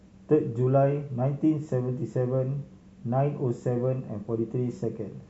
third July nineteen seventy seven nine O seven and forty three second